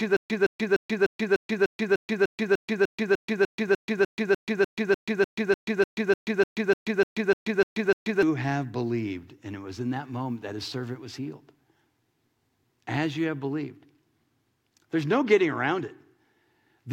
you have believed. And it was in that moment that his servant was healed as you have believed. There's no getting around it.